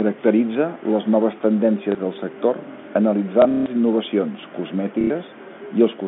Caracteritza les noves tendències del sector analitzant les innovacions cosmètiques i els